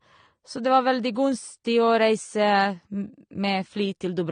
Så det var veldig gunstig å reise m med fly til